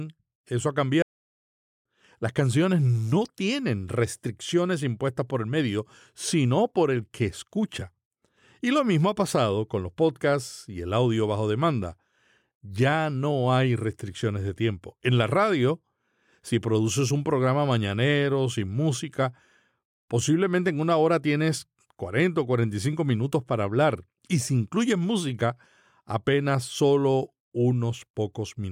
eso ha cambiado. Las canciones no tienen restricciones impuestas por el medio, sino por el que escucha. Y lo mismo ha pasado con los podcasts y el audio bajo demanda. Ya no hay restricciones de tiempo. En la radio, si produces un programa mañanero, sin música, posiblemente en una hora tienes 40 o 45 minutos para hablar. Y si incluyes música, apenas solo unos pocos